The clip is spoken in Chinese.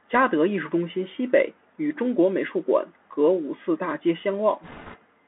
嘉德艺术中心西北与中国美术馆隔五四大街相望。